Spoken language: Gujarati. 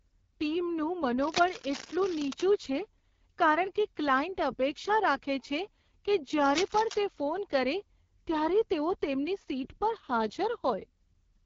ટીમનું મનોબળ એટલું નીચું છે કારણ કે ક્લાયન્ટ અપેક્ષા રાખે છે કે જ્યારે પણ તે ફોન કરે ત્યારે તેઓ તેમની સીટ પર હાજર હોય.